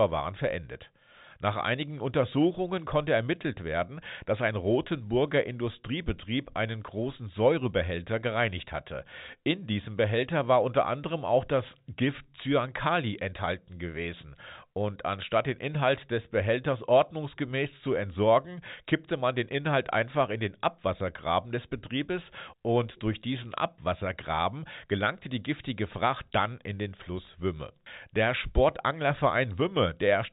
waren verendet. Nach einigen Untersuchungen konnte ermittelt werden, dass ein Rotenburger Industriebetrieb einen großen Säurebehälter gereinigt hatte. In diesem Behälter war unter anderem auch das Gift Cyankali enthalten gewesen gewesen. Und anstatt den Inhalt des Behälters ordnungsgemäß zu entsorgen, kippte man den Inhalt einfach in den Abwassergraben des Betriebes und durch diesen Abwassergraben gelangte die giftige Fracht dann in den Fluss Wümme. Der Sportanglerverein Wümme, der